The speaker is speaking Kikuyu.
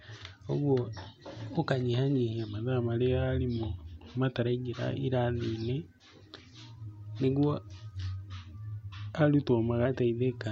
Ũguo gũkanyihanyihia mathaa marĩa arimũ mataraingĩra irathinĩ nĩguo arutwo magateithĩka